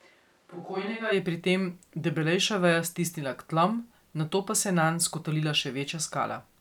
Pokojnega je pri tem debelejša veja stisnila k tlom, nato pa se je nanj skotalila še večja skala.